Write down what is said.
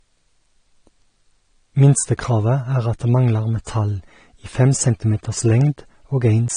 Minstekravet er at det manglar metall i fem centimeters lengd og ein